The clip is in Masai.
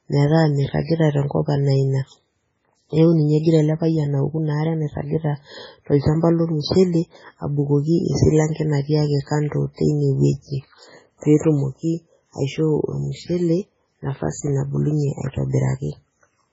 metaa miragita tenkop anaa Ina, metaa ninye egira els payian aoku Ina are nairagita tolchampa lormushele abukoki esilanke natii ake kando tine wueji,. Peetumoki aishoo olmushele etumoki nafasi nabulunye aitobiraki.